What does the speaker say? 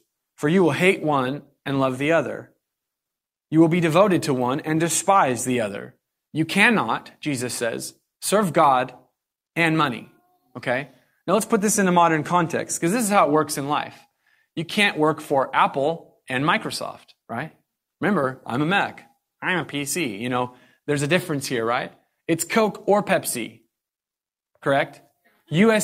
for you will hate one and love the other. You will be devoted to one and despise the other. You cannot, Jesus says, serve God, and money. Okay? Now let's put this in a modern context because this is how it works in life. You can't work for Apple and Microsoft, right? Remember, I'm a Mac, I'm a PC. You know, there's a difference here, right? It's Coke or Pepsi, correct? USA